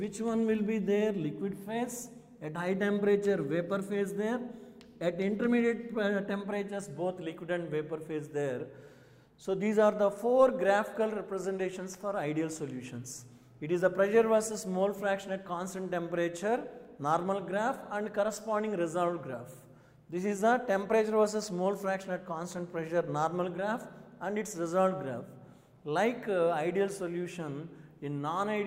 which one will be there? Liquid phase. At high temperature, vapor phase there. At intermediate uh, temperatures, both liquid and vapor phase there. So, these are the four graphical representations for ideal solutions. It is the pressure versus mole fraction at constant temperature, normal graph and corresponding resolved graph. This is the temperature versus mole fraction at constant pressure normal graph and its resolved graph. Like uh, ideal solution, in non-ideal